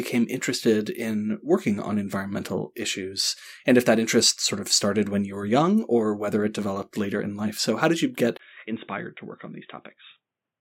became interested in working on environmental issues and if that interest sort of started when you were young or whether it developed later in life. So, how did you get inspired to work on these topics?